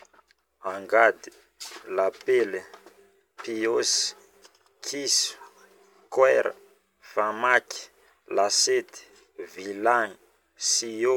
Angady, lapeligny, piôsy, kiso, koera, famaky, siô, lasety, vilagny,